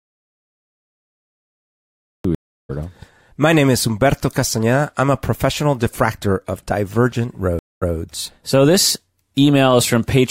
Who Berto? My name is Humberto Castañeda. I'm a professional diffractor of divergent roads. So, this email is from